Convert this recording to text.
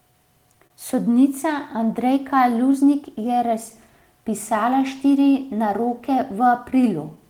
Sodnica Andrejka Luznik je razpisala štiri naroke v aprilu.